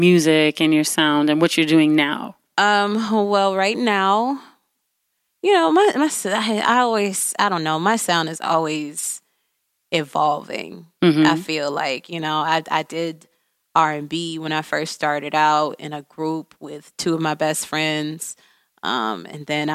music and your sound and what you're doing now. Um well right now you know my my I always I don't know my sound is always evolving. Mm-hmm. I feel like, you know, I I did R&B when I first started out in a group with two of my best friends. Um, and then I